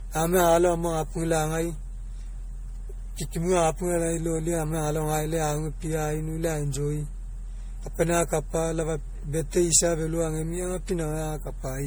agalao gome agapuge lagai kikimuga agapuge lagai loli agafia agalao gae lai ague pia ainu lai a'enjoy kapaina agakapa lau efau birthday isa felo agemia aga pinauga agakapai.